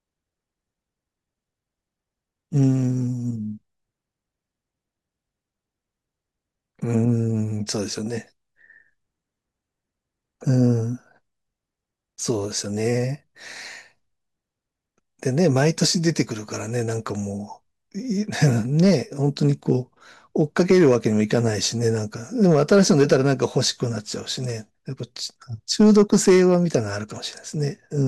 うん。うん。そうですよね。うん。そうですよね。でね、毎年出てくるからね、なんかもう、い ね、本当にこう、追っかけるわけにもいかないしね、なんか、でも新しいの出たらなんか欲しくなっちゃうしね、やっぱち中毒性はみたいなのあるかもしれないですね。う